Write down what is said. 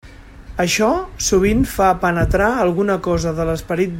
Això sovint fa penetrar alguna cosa de l'esperit